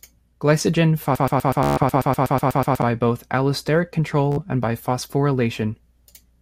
Glycogen by both allosteric control and by phosphorylation.